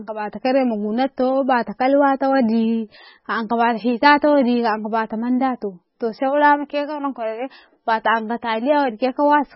bata kare ma guntto bata kalwata waddii, ka anka bata shitata wodi ke anka taliya ka wasikaya